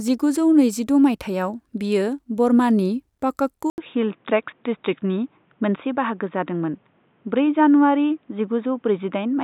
जिगुजौ नैजिद' माइथायाव, बेयो बर्मानि पाकक्कु हिल ट्रेक्त्स डिस्ट्रिक्ट्सनि मोनसे बाहागो जादोंमोन ब्रै जानुवारि जिगुजौ ब्रैजिदाइन